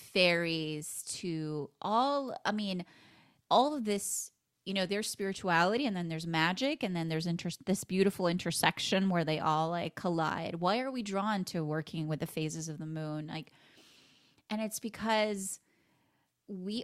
fairies to all, I mean, all of this you know there's spirituality and then there's magic and then there's inter- this beautiful intersection where they all like collide why are we drawn to working with the phases of the moon like and it's because we